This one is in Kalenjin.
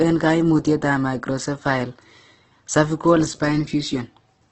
eng' kaimutyet ab Microcephaly cervical spine fusion